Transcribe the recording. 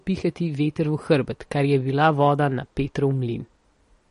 pihati veter v hrbet, kar je bila voda na Petrov mlin.